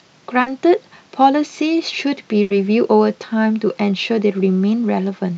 granted policies should be reviewed over time to ensure they remain relevant